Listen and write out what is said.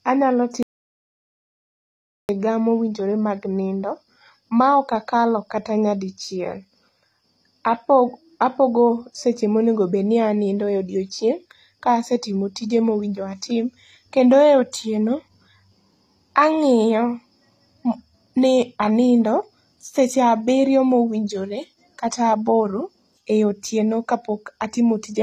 Anyalo timo sechega mowinjore mag nindo, maok akalo kata nyadichiel. Apogo seche monego obedni anindo e odiochieng', ka asetimo tije mowinjore atim. Kendo e otieno, ang'iyo ni anindo seche abiriyo mowinjore kata aboro ei otieno kapok atimo tije